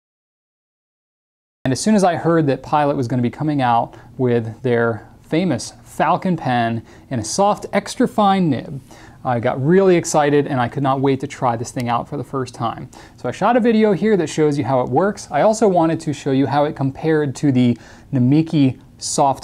here and as soon as I heard that Pilot was going to be coming out with their famous Falcon pen in a soft, extra fine nib, I got really excited and I could not wait to try this thing out for the first time. So I shot a video here that shows you how it works. I also wanted to show you how it compared to the Namiki soft